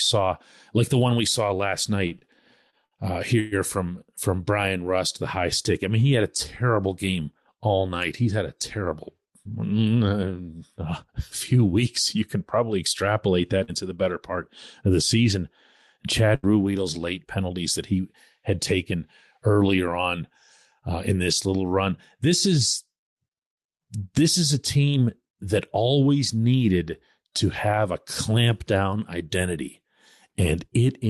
saw, like the one we saw last night uh, here from from Bryan Rust, the high stick. I mean, he had a terrible game all night. He's had a terrible mm, uh, uh, few weeks. You can probably extrapolate that into the better part of the season. Chad Ruhwedel's late penalties that he had taken earlier on uh, in this little run. This is this is a team that always needed to have a clamp down identity, and it